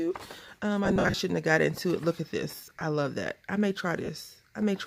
um, I know I shouldn't have got into it look at this I love that I may try this I may try